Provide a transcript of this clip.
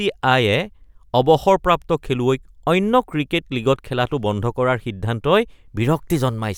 বি.চি.চি.আইয়ে অৱসৰপ্ৰাপ্ত খেলুৱৈক অন্য ক্ৰিকেট লীগত খেলাটো বন্ধ কৰাৰ সিদ্ধান্তই বিৰক্তি জন্মাইছে।